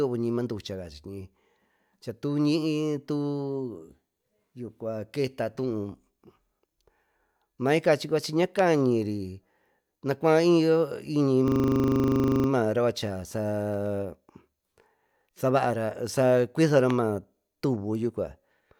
marducha cakiñy chatuñiy tuketa tuu may cachy cuachy ñacañyry nacuay ñy y yo maraa cuachaa sacuisora maa tuvo yucua